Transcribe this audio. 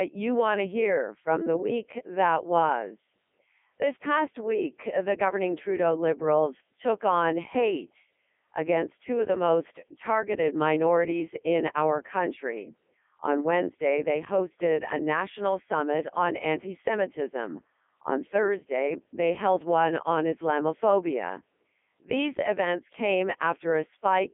you want to hear from the week that was. This past week, the governing Trudeau Liberals took on hate against two of the most targeted minorities in our country. On Wednesday, they hosted a national summit on anti Semitism. On Thursday, they held one on Islamophobia. These events came after a spike